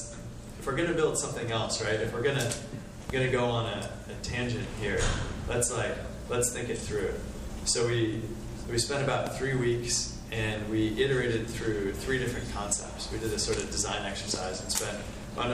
if we're gonna build something else, right? If we're gonna, gonna go on a, a tangent here, let's like, let's think it through. So we, we spent about three weeks and we iterated through three different concepts. We did a sort of design exercise and spent, wound